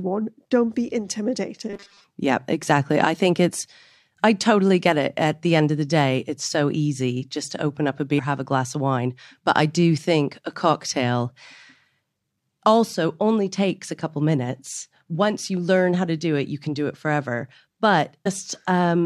one, don't be intimidated. Yeah, exactly. I think it's, I totally get it. At the end of the day, it's so easy just to open up a beer have a glass of wine. But I do think a cocktail also only takes a couple minutes. Once you learn how to do it, you can do it forever but just um,